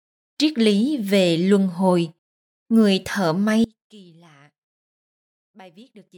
Triết lý về luân hồi, người thợ may